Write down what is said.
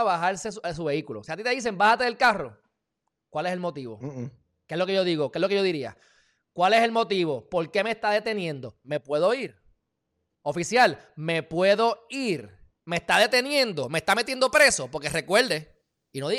bajarse a su vehículo. O sea, a ti te dicen, bájate del carro, ¿cuál es el motivo? ¿Qué es lo que yo digo? ¿Qué es lo que yo diría? ¿Cuál es el motivo? ¿Por qué me está deteniendo? ¿Me puedo ir? oficial, me puedo ir, me está deteniendo, me está metiendo preso, porque recuerde, y no,